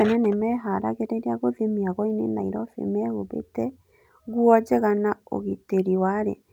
tene nĩmeharagĩria gũthiĩ miagoinĩ Nairobi mehumbĩte nguo njega na ũgitēri warĩ